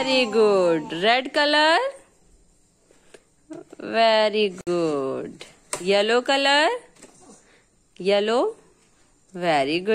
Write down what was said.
good. Red color? Very good. Yellow color? Yellow? Very